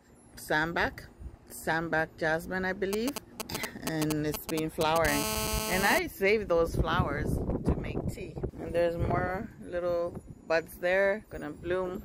sambac, sambac jasmine, I believe. And it's been flowering. And I save those flowers to make tea. And there's more little buds there. Gonna bloom.